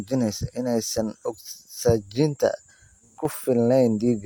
muujinaysa inaysan ogsajiinta ku filnayn dhiigga.